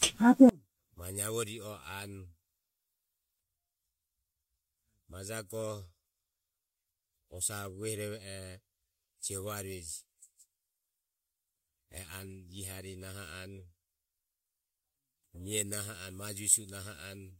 ma naevo ri o anue, majae goho osaho vuehorove oho uva rueje e anue ie harihe naho anue. ie naho anue majo visue naho anue.